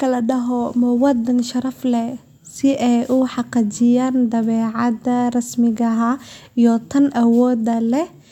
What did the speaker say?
xaalad nafsi ah oo qofka ku beerta murugo, niyad-jab, xanuun qalbiyeed, iyo mararka qaar kalinimo, taasoo